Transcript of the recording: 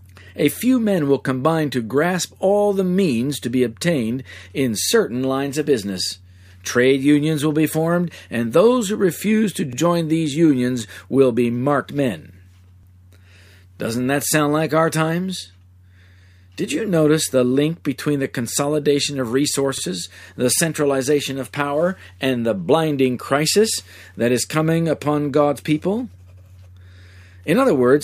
A few men will combine to grasp all the means to be obtained in certain lines of business Trade unions will be formed, and those who refuse to join these unions will be marked men. Doesn't that sound like our times? Did you notice the link between the consolidation of resources, the centralization of power, and the blinding crisis that is coming upon God's people? In other words,